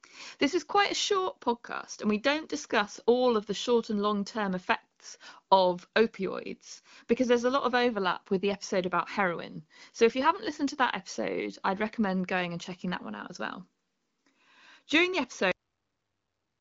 This is quite a short podcast, and we don't discuss all of the short and long term effects of opioids because there's a lot of overlap with the episode about heroin. So if you haven't listened to that episode, I'd recommend going and checking that one out as well. During the episode,